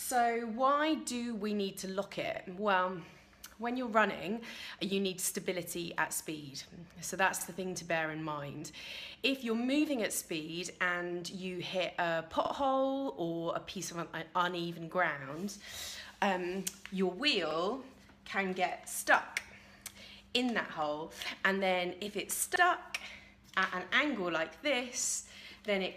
So why do we need to lock it? Well, when you're running, you need stability at speed. So that's the thing to bear in mind. If you're moving at speed and you hit a pothole or a piece of uneven ground, um, your wheel can get stuck in that hole. And then if it's stuck at an angle like this, then it